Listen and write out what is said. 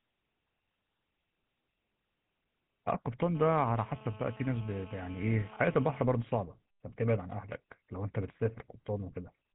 آه، القبطان ده على حسب بقى في ناس ب- ب- يعني ايه حياة البحر برضه صعبة انت بتبعد عن اهلك لو انت بتسافر قبطان وكده